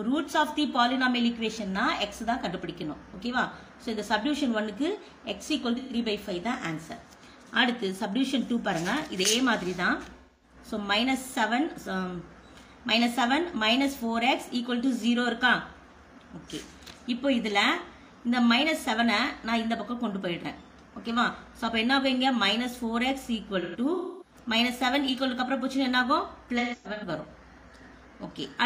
roots of the polynomial ஈக்குவேஷன்னா x தான் கண்டுபிடிக்கணும் ஓகேவா ஸோ இந்த சப்டிவிஷன் ஒன்னுக்கு x equal three by five தான் ஆன்சர் அடுத்து சப்டிவிஷன் டூ பாருங்கள் இதே மாதிரி தான் so minus seven minus seven minus four x equal to zero இருக்கா ஓகே இப்போ இதில் இந்த மைனஸ் செவனை நான் இந்த பக்கம் கொண்டு போயிடுறேன் ஓகேவா ஸோ அப்போ என்ன ஆகும் இங்கே minus four x equal to minus seven ஈக்குவலுக்கு அப்புறம் போச்சுன்னா என்ன ஆகும் ப்ளஸ் செவன் வரும் ஓகே